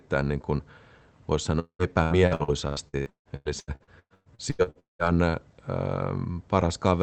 erittäin niin kuin voisi sanoa epämieluisasti. Eli se sijoittajan ä, paras kaveri,